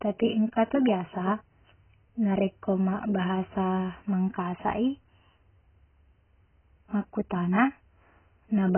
Tapi engka to biasa, narekko mabbahasa Mangkasaq i, makkutana